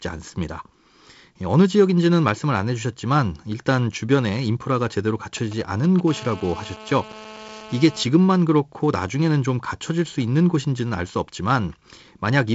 않습니다. 어느 지역인지는 말씀을 안 해주셨지만 일단 주변에 인프라가 제대로 갖춰지지 않은 곳이라고 하셨죠. 이게 지금만 그렇고 나중에는 좀 갖춰질 수 있는 곳인지는 알 수 없지만 만약